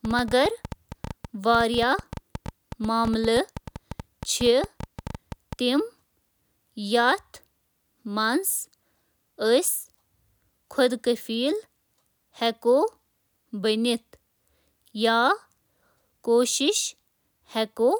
تھاوُن